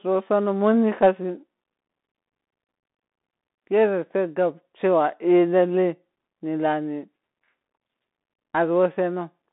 rutɓo nɔ mhonni ka sii kerie ta ghap cewa a tallei ni lani ar washeno